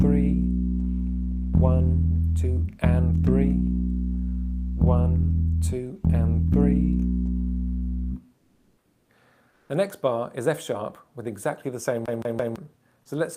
three. One, two, and three. One, two, and three. The next bar is F sharp with exactly the same rhythm. So let's